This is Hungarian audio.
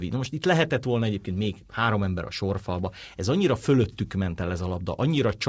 Na most itt lehetett volna egyébként még három ember a sorfalba. Ez annyira fölöttük ment el ez a labda, annyira